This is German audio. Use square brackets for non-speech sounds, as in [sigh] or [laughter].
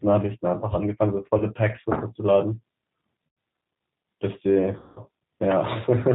und dann habe ich mir einfach angefangen, so volle Packs runterzuladen. Bis die, oh, ja. [laughs]